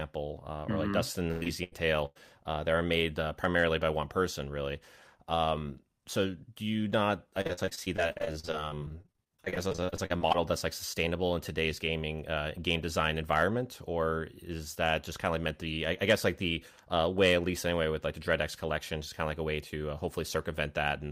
example, uh, or mm-hmm. like Dust An Elysian Tail. Uh, that are made uh, primarily by one person, really. Um, so do you not, I guess, like see that as um, I guess as, a, as like a model that's like sustainable in today's gaming uh, game design environment, or is that just kind of like meant the I, I guess like the uh, way at least anyway with like the DreadX collection, just kind of like a way to uh, hopefully circumvent that and